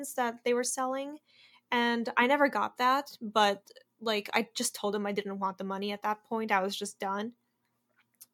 that they were selling and i never got that but like i just told them i didn't want the money at that point i was just done